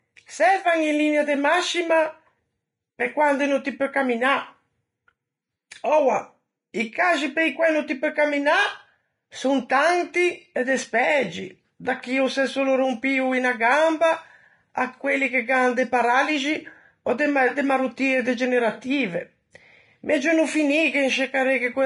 servan in linia de mascima pe quande no ti peu camminâ. Oua, i caxi pe-i quæ no ti peu camminâ son tanti e despægi: da chi o s'é solo rompio unna gamba à quelli che gh'an de paralixi ò de marottie degenerative. Megio no finîghe in scê carreghe co-e